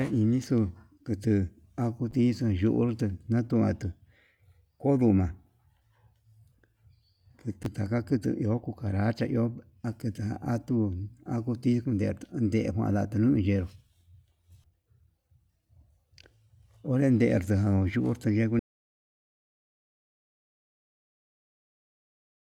inixu kutuu anguu yii ondujutu, natual onduna kutu taka kutu iho cucaracho akuta atuu, anguti nduada ndatiu nuu ye'é onredendu ngan yonturtu yenguo